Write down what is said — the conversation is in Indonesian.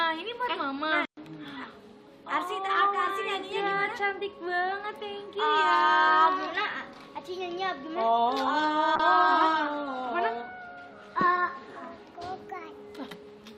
ini buat eh, mama nah. Arsi, oh, Arsi nyanyinya oh, gimana? Cantik banget, thank you oh, ya. Bunda, Arsi nyanyi gimana? Oh. oh.